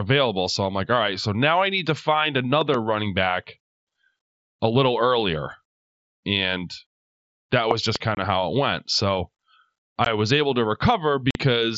available. So I'm like, all right, so now I need to find another running back a little earlier. And that was just kind of how it went. So I was able to recover because